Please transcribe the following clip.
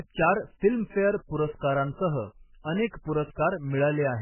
चार फिल्मफेअर पुरस्कारांसह अनेक पुरस्कार मिळाले